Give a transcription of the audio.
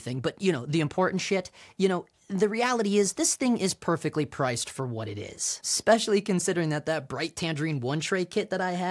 but you know, the important shit, you know, the reality is this thing is perfectly priced for what it is, especially considering that that bright tangerine one tray kit that I